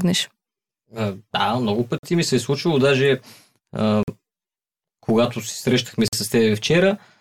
А, да, много пъти ми се е случвало, даже а, когато се срещахме с теб вчера,